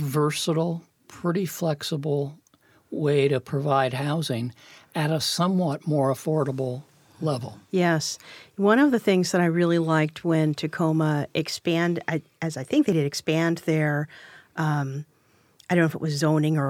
versatile pretty flexible way to provide housing at a somewhat more affordable level. Yes. One of the things that I really liked when Tacoma expand, as I think they did expand their, um, I don't know if it was zoning